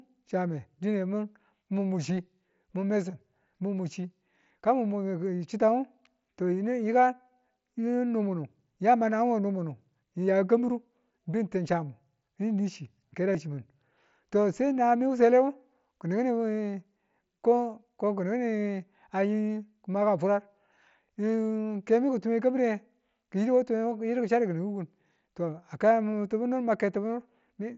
chambe dine ma mumuchi kan mumunchang to yinu n yikan yinu nu nuru ng yan managang we munkun ng ya kambi̱ru ng ben tan cham, ng ni chi, ng kerachi̱min to se nayemi wu sele nge kin kini ayi ki̱maka fural kemi ki̱ tume kambi̱re ki̱yidu ki̱ chaddu kịni̱kun. To a kayami ng ti nur ma kai ti̱bu nur mi